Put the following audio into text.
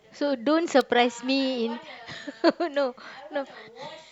so don't surprise me in no no